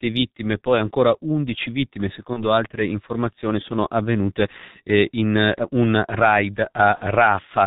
vittime, poi ancora 11 vittime secondo altre informazioni sono avvenute eh, in eh, un raid a Rafah.